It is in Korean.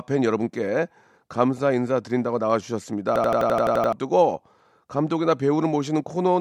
팬 여러분께 감사 인사 드린다고 나와주셨습니다. 앞두고 감독이나 배우를 모시는 코너는